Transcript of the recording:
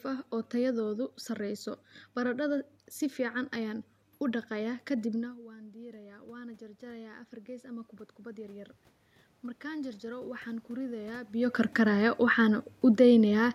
ah oo tayadoodu sareyso. Baradhada si fiican ayan u dhaqaya. Ka dibna waan diirayaa waana jarjarayaa afar geyser ama kubad kubad yar yar. Markaan jarjaro waxaan ku ridayaa biyo karkaraya waxaana u deynayaa